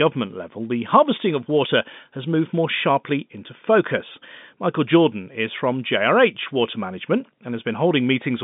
government level, the harvesting of water has moved more sharply into focus. Michael Jordan is from JRH Water Management and has been holding meetings